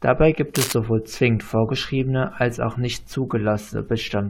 Dabei gibt es sowohl zwingend vorgeschriebene als auch nicht zugelassene Bestandteile.